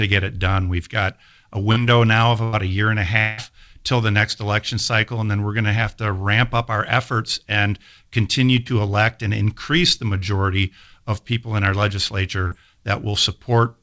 get it done. We've got a window now of about a year and a half till the next election cycle. And then we're going to have to ramp up our efforts and continue to elect and increase the majority of people in our legislature that will support